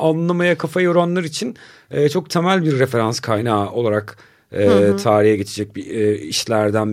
anlamaya kafa yoranlar için e, çok temel bir referans kaynağı olarak e, tarihe geçecek bir e, işlerden